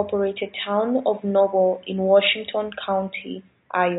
unincorporated town of Noble in Washington County, Iowa.